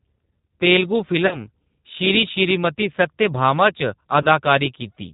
Telugu film Shri Shrimati Satyabhama च अदाकारी कीती।